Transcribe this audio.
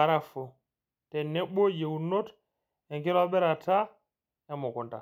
embarafu tenebo yieunot enkitobirata emukunta.